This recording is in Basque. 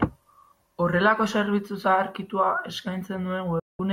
Horrelako zerbitzu zaharkitua eskaintzen duen webgune